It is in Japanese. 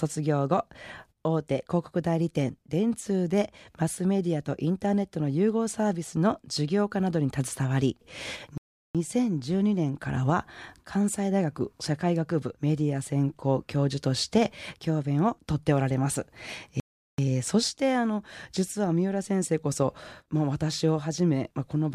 卒業後、大手広告代理店電通でマスメディアとインターネットの融合サービスの事業化などに携わり2012年からは関西大学社会学部メディア専攻教授として教鞭をとっておられます、えー、そしてあの実は三浦先生こそ、まあ、私をはじめ、まあ、この